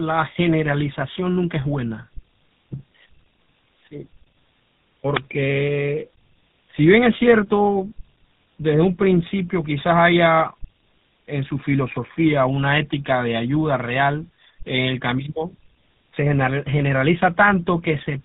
la generalización nunca es buena. Sí. Porque si bien es cierto, desde un principio quizás haya en su filosofía una ética de ayuda real en el camino, se gener- generaliza tanto que se